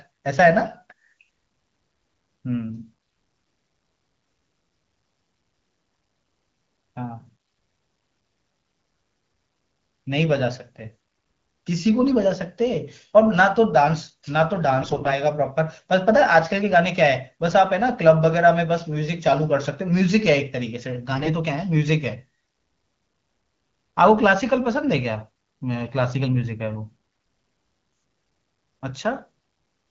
ऐसा है ना हम्म हाँ नहीं बजा सकते किसी को नहीं बजा सकते और ना तो डांस ना तो डांस हो पाएगा प्रॉपर बस पता है आजकल के गाने क्या है बस आप है ना क्लब वगैरह में बस म्यूजिक चालू कर सकते हो म्यूजिक है एक तरीके से गाने तो क्या है म्यूजिक है आपको क्लासिकल पसंद है क्या क्लासिकल म्यूजिक है वो अच्छा